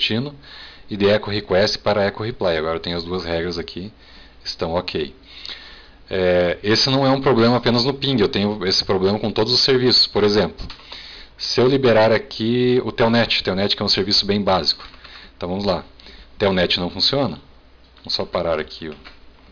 destino e de echo request para echo reply. Agora eu tenho as duas regras aqui, estão ok. É, esse não é um problema apenas no ping, eu tenho esse problema com todos os serviços. Por exemplo, se eu liberar aqui o Telnet, Telnet que é um serviço bem básico. Então vamos lá. Telnet não funciona. Vamos só parar aqui. Ó.